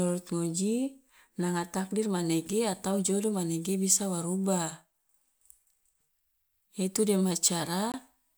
menurut ngoji nanga takdir manege atau jodoh manege bisa wa rubah yaitu dema cara